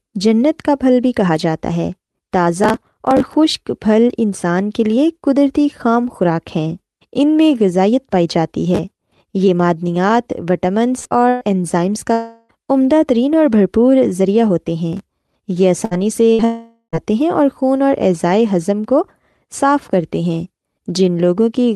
جنت کا پھل بھی کہا جاتا ہے تازہ اور خشک پھل انسان کے لیے قدرتی خام خوراک ہیں ان میں غذائیت پائی جاتی ہے یہ معدنیات وٹامنس اور انزائمس کا عمدہ ترین اور بھرپور ذریعہ ہوتے ہیں یہ آسانی سے جاتے ہیں اور خون اور اعضائے ہضم کو صاف کرتے ہیں جن لوگوں کی